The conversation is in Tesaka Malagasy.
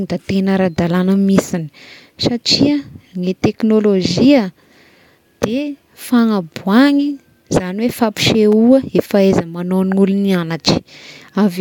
da tegna ara-dalagna mihisigny satria gny teknôlojia de fagnabohagny izany hoe fampisehoa i fahaiza manao ny olo nianatry, avy